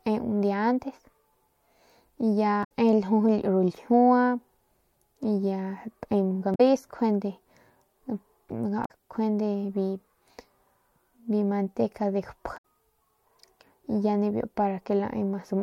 te un dia antes y ya te ljujuly ru ljiua y ya te gandes njuande y cuande biu manteca de gapje ya nibiu pa ke lae mas